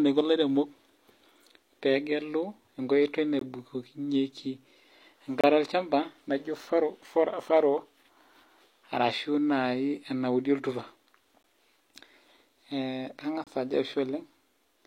enaiko ilairemok pegelu inkooti nabukukinyeki enkare olchamba naijo farrow arashu naji enaudi oltupa , eetae